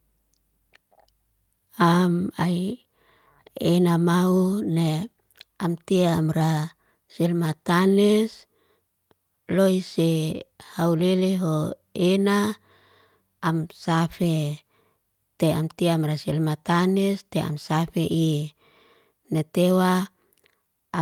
am ai ena maule am tia amra, selmatanes loy se hauleleho ena am safe. Te am tiam raselmastanes te am safe'i. Ne tewa